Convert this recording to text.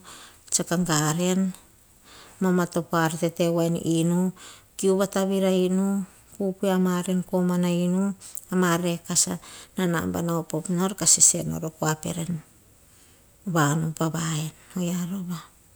Tsiako agaren vamatopo ah ma ar tete woa en inu. Kui vatavir a inu, pupui ma ar en komana inu. Am ar rekasa, namba opop nor kah sese nor kua peor pava en en vanu pa vaen. Oyia rova.